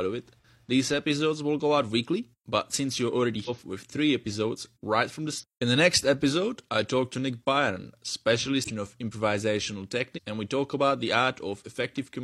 of it. These episodes will go out weekly, but since you're already off with three episodes right from the In the next episode, I talk to Nick Byron, specialist of improvisational techniques, and we talk about the art of effective